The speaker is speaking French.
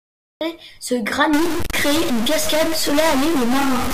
éventrer ce granit, créer une cascade, cela allait au marin!